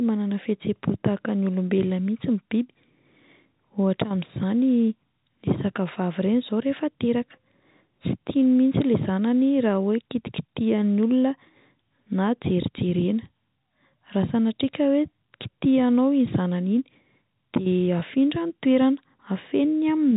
manana fihetseham-po tahaka ny olombelona mihitsy ny biby, ohatra amin'izany le sakavavy ireny izao rehefa teraka, tsy tiany mihitsy ilay zanany raha hoe kitikitihan'ny olona na jerijerena, raha sanatria ka hoe kitihanao iny zanany iny, de afindrany toerany, afeniny aminao,